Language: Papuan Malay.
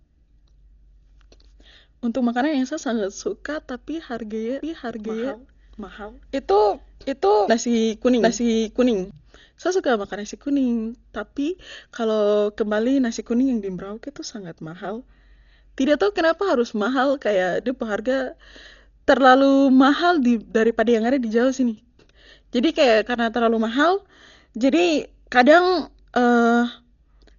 Untuk makanan yang sa sangat suka tapi harganya mahal itu nasi kuning, sa suka makan nasi kuning tapi kalo kembali nasi kuning yang di merauke itu sangat mahal tidak tau kenapa harus mahal kaya de pu harga terlalu mahal di daripada ada yang di jawa sini jadi kaya karna terlalu mahal jadi kadang